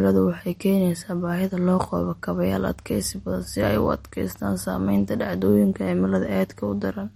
waxay keenaysaa baahida loo qabo kaabayaal adkeysi badan si ay ugu adkeystaan saameynta dhacdooyinka cimilada aadka u daran.